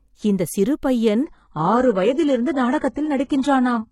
இந்த சிறு பையன் ஆறு வயதில் இருந்து நாடகத்தில் நடிக்கின்றானாம்